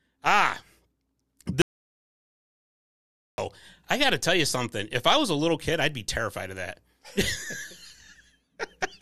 Ah, this logo. I got to tell you something. If I was a little kid, I'd be terrified of that.